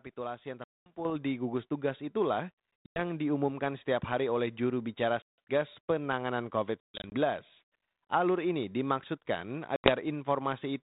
rekapitulasi yang terkumpul di gugus tugas itulah yang diumumkan setiap hari oleh juru bicara Satgas Penanganan COVID-19. Alur ini dimaksudkan agar informasi